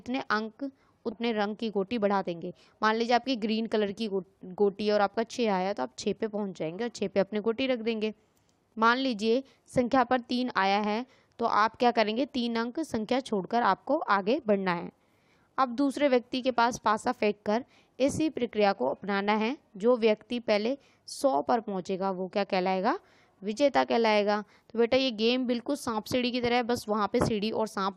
जितने अंक अपने रंग की गोटी बढ़ा देंगे मान लीजिए आपकी ग्रीन कलर की गोटी और आपका छः आया तो आप छः पे पहुंच जाएंगे और छः पे अपनी गोटी रख देंगे मान लीजिए संख्या पर तीन आया है तो आप क्या करेंगे तीन अंक संख्या छोड़कर आपको आगे बढ़ना है अब दूसरे व्यक्ति के पास पासा फेंक कर इसी प्रक्रिया को अपनाना है जो व्यक्ति पहले सौ पर पहुँचेगा वो क्या कहलाएगा विजेता कहलाएगा तो बेटा ये गेम बिल्कुल सांप सीढ़ी की तरह है बस वहाँ पे सीढ़ी और सांप